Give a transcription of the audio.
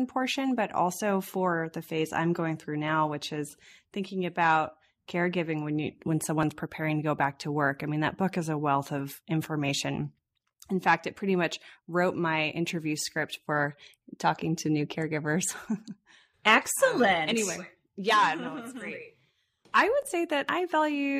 portion, but also for the phase I'm going through now, which is thinking about caregiving when you when someone's preparing to go back to work. I mean, that book is a wealth of information. In fact, it pretty much wrote my interview script for talking to new caregivers. Excellent. Um, anyway, yeah, no, it's great. I would say that I valued